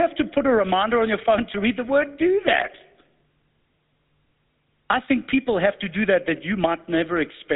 have to put a reminder on your phone to read the Word, do that. I think people have to do that that you might never expect